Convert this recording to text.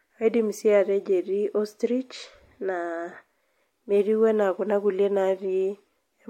Kaidim si atejo etii ostrich, naa metiu enaa kuna kulie natii